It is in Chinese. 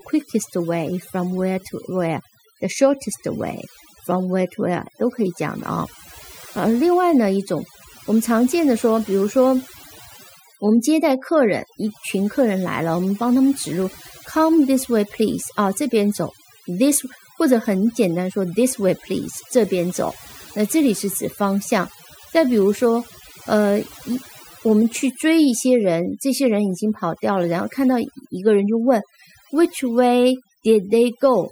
quickest way from where to where? The shortest way From where to where 都可以讲的啊，呃，另外呢一种我们常见的说，比如说我们接待客人，一群客人来了，我们帮他们指路，Come this way, please 啊，这边走 this 或者很简单说 this way, please 这边走，那这里是指方向。再比如说，呃，一我们去追一些人，这些人已经跑掉了，然后看到一个人就问，Which way did they go？